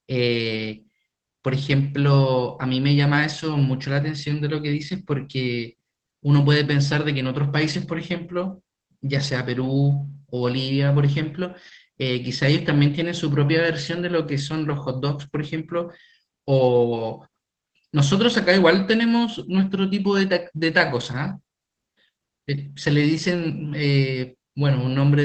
Eh, por ejemplo, a mí me llama eso mucho la atención de lo que dices porque uno puede pensar de que en otros países, por ejemplo, ya sea Perú o Bolivia, por ejemplo, eh, quizá ellos también tienen su propia versión de lo que son los hot dogs, por ejemplo, o nosotros acá igual tenemos nuestro tipo de, ta- de tacos, ¿ah? eh, se le dicen, eh, bueno, un nombre